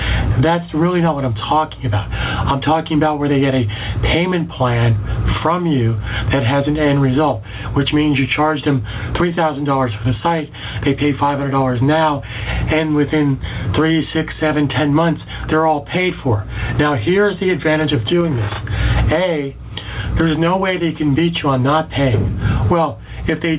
That's really not what I'm talking about. I'm talking about where they get a payment plan from you that has an end result, which means you charge them $3,000 for the site, they pay $500 now, and within three, six, seven, ten months, they're all paid for. Now, here's the advantage of doing this. A, there's no way they can beat you on not paying. Well, if they